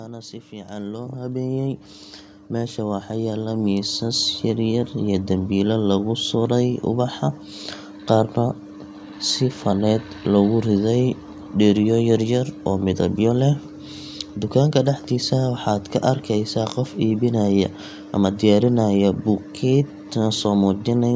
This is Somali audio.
si fiican loo habeeyey. Meesha waxaa yaalla miisas yar yar iyo dambiilo lagu sudhay ubax, qaarna si faneed loogu riday dheriyo yaryar oo midabyo leh. Dukaanka dhexdiisa waxaad ka arkeysaa qof iibinaya ama diyaarinaya bouquet, taasoo muujinaysa